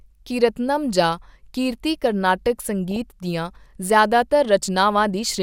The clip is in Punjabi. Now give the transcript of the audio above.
ਪੂਰਬ ਅਤੇ ਬੰਗਾਲ ਖਾੜੀ ਦੀ ਮੱਧ ਅਤੇ ਦਖਣ ਪੱਛਮ ਦੇ ਨਜਦੀਕੀ